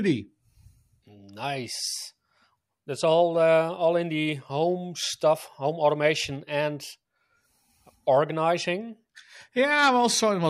Nice. That's all uh, all in the home stuff, home automation, and organizing. Yeah, well, sorry, well,